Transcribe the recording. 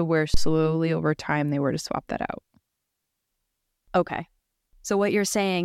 where slowly mm-hmm. over time they were to swap that out. Okay. So what you're saying